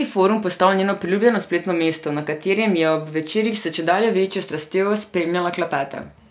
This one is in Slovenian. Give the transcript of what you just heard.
forum postal njeno priljubljeno spletno mesto, na katerem je ob večerih s čedalje večjo strastjo spremljala klepete.